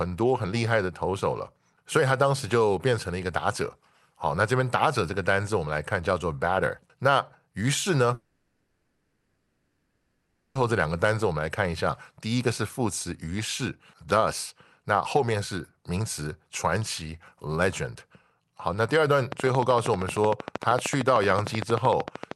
很多很厉害的投手了，所以他当时就变成了一个打者。好，那这边打者这个单字我们来看，叫做 batter。那于是呢，后这两个单词，我们来看一下。第一个是副词于是，thus。那后面是名词传奇，legend。好，那第二段最后告诉我们说，他去到洋基之后成